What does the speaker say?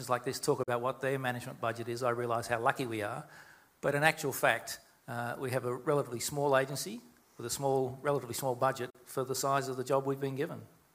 like this talk about what their management budget is, I realise how lucky we are. But in actual fact, uh, we have a relatively small agency with a small, relatively small budget for the size of the job we've been given.